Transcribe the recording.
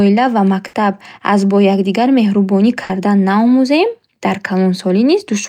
оила ва мактаб аз бо якдигар меҳрубонӣ кардан наомӯзем, дар калонсолӣ низ